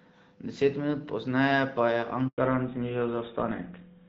Deset minut pozneje pa je Ankaran znižal zaostanek.